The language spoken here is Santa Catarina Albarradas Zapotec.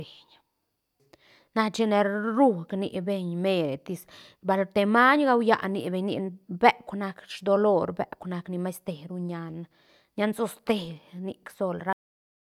reiñ na chine ruug nibeñ meretis bal te maiñ gaulla ni beñ nic beuk nac dolor beuk nac ni mas teru ñaan ñaansoste nicsol rac